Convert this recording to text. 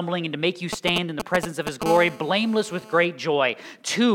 stumbling and to make you stand in the presence of his glory, blameless with great joy, to